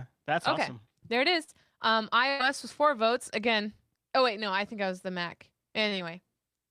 that's okay. awesome. There it is. Um, iOS was four votes again. Oh wait, no, I think I was the Mac. Anyway.